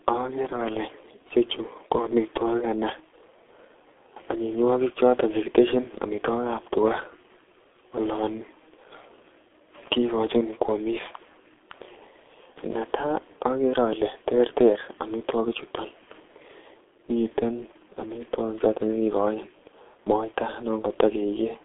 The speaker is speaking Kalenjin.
ogere ole omitwokik anan anyinywokik che kityesin omitwokik choton chebo tua olon kogochin kwomis. Netaa ogere ole terter omitwoki chuton, miten omitwokik choton che kigoin moita ne koto keiye